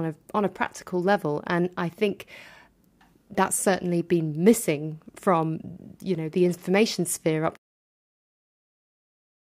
a on a practical level and I think that's certainly been missing from you know the information sphere up till now. I, I haven't seen anything